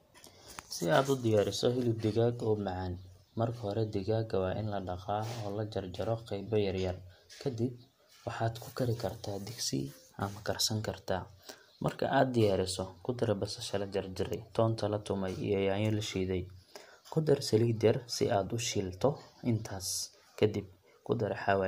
Si aad u diyaariso hilib digaag oo macaan, marka hore digaagga waa in la dhaqaa oo la jarjaro qaybo yaryar. Kadib waxaad ku kari kartaa digsi ama karsan kartaa. Marka aad diyaariso, ku dar basasha la jarjaray, toonta la tumay, iyo yaanyo la shiiday. Ku dar saliid yar si aad u shiilto intaas, kadib ku dar